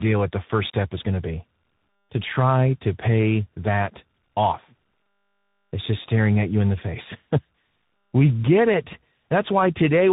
idea what the first step is going to be. To try to pay that off. It's just staring at you in the face. we get it. That's why today